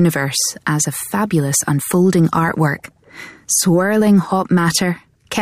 universe as a fabulous unfolding artwork, swirling hot matter,